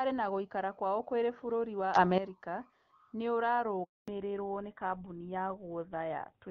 na gũikarqkwaokwiri bũrũri wa america nĩũrarũgamĩrĩirwo nĩ kambũni ya guotha ya